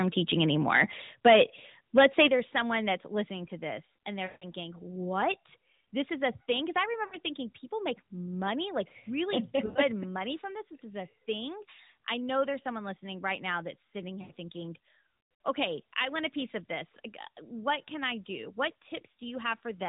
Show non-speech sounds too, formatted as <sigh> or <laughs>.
teaching anymore. But let's say there's someone that's listening to this and they're thinking, what? This is a thing. Cause I remember thinking people make money, like really good <laughs> money from this. This is a thing. I know there's someone listening right now that's sitting here thinking, okay, I want a piece of this. Uh, what can I do? What tips do you have for